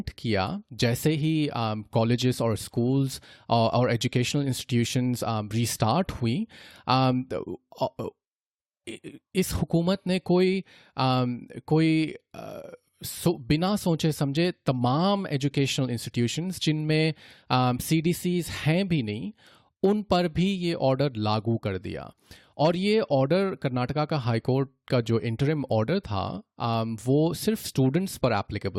किया जैसे ही कॉलेजेस और स्कूल्स और एजुकेशनल इंस्टीट्यूशंस रीस्टार्ट हुई तो, इस हुकूमत ने कोई कोई आ, सो बिना सोचे समझे तमाम एजुकेशनल इंस्टीट्यूशंस जिनमें सी डी सीज हैं भी नहीं उन पर भी ये ऑर्डर लागू कर दिया और ये ऑर्डर कर्नाटका का हाई कोर्ट का जो इंटरिम ऑर्डर था um, वो सिर्फ स्टूडेंट्स पर एप्लीकेबल